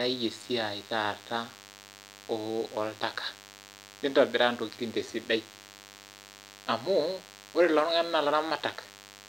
esiai taata oltaka. nitobiraa ntokiting tesidai amu ore kulo tunganak naa laramatak